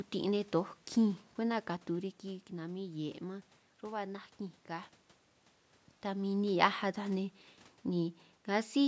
utin' nej toj kinj kwenta katu riki kanamin hie' man ru'hua nakinj kaj, ta min ni'hiaj ata nej ka síj